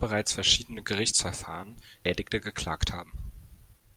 bereits verschiedene Gerichtsverfahren, Geschädigte geklagt haben.